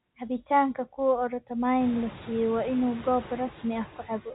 Cabitanka kuwa orotomayin lasiyo waa inu gob rasmi ah laku cabo.